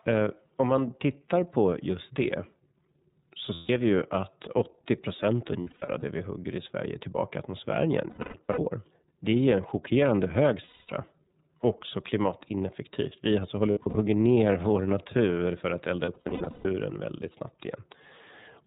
Eh, om man tittar på just det så ser vi ju att 80 ungefär av det vi hugger i Sverige tillbaka atmosfären igen inom ett par år. Det är en chockerande hög siffra. Också klimatineffektivt. Vi alltså håller på att hugga ner vår natur för att elda upp den i naturen väldigt snabbt igen. Och